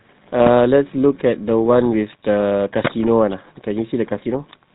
uh let's look at the one with the casino [one] lah can you see the casino